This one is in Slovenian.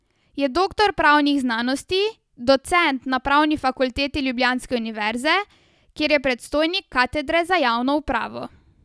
Je doktor pravnih znanosti, docent na pravni fakulteti ljubljanske univerze, kjer je predstojnik katedre za javno upravo.